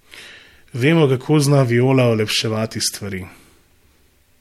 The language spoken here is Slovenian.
Vemo, kako zna Viola olepševati stvari.